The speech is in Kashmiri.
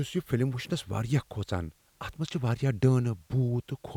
چُھس یہِ فِلم وُچھنس وارِیاہ كھوژان ۔ اتھ منز چھِ وارِیاہ ڈٲنہٕ ، بھوٗت تہٕ